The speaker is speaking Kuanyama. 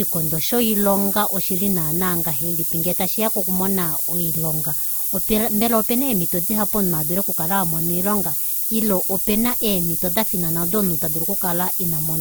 oshikondo shoilonga oshili naana ngahelipi ngee tashiya kokumona oilonga mbela opena eemito dihapu omunhu adule okukala amona oilonga ile opena eemito dafinana odo omunhu tadulu okukala ina mona